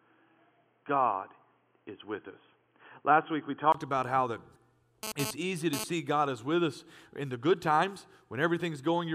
God is with us. Last week we talked about how that it's easy to see God is with us in the good times, when everything's going your